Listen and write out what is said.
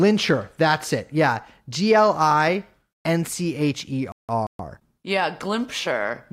Glincher, that's it. Yeah, G L I N C H E R. Yeah, Glimpshire.